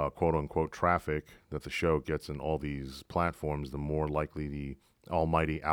uh, quote unquote traffic that the show gets in all these platforms, the more likely the almighty